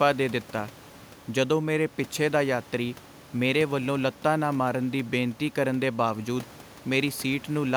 ਦੇ ਦਿੱਤਾ ਜਦੋਂ ਮੇਰੇ ਪਿੱਛੇ ਦਾ ਯਾਤਰੀ ਮੇਰੇ ਵੱਲੋਂ ਲੱਤਾ ਨਾ ਮਾਰਨ ਦੀ ਬੇਨਤੀ ਕਰਨ ਦੇ ਬਾਵਜੂਦ ਮੇਰੀ ਸੀਟ ਨੂੰ